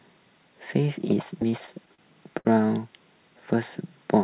faith is Mister Brown's firstborn